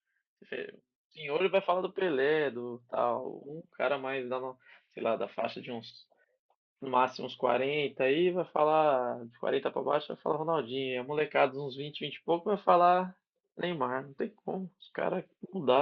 Você vê, O senhor vai falar do Pelé, do tal, um cara mais da, no- sei lá, da faixa de uns no máximo uns 40 aí, vai falar de 40 pra baixo, vai falar Ronaldinho. A molecada de uns 20 20 e pouco vai falar Neymar. Não tem como. Os caras mudaram